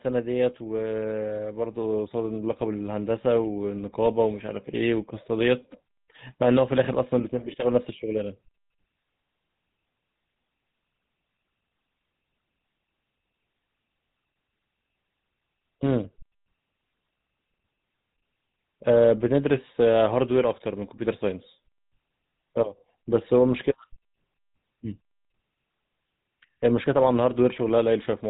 السنه ديت وبرضه قصاد لقب الهندسه والنقابه ومش عارف ايه والقصه ديت مع ان هو في الاخر اصلا الاثنين بيشتغلوا نفس الشغلانه امم آه بندرس آه هاردوير اكتر من كمبيوتر ساينس اه بس هو المشكله مم. المشكله طبعا ان الهاردوير شغلها قليل شويه في